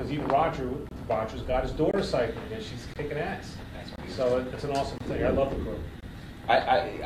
Because even Roger Roger's got his daughter cycling and she's kicking ass. So it, it's an awesome thing. I love the group. I, I,